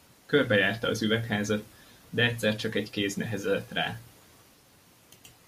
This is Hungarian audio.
Körbejárta az üvegházat, de egyszer csak egy kéz nehezedett rá.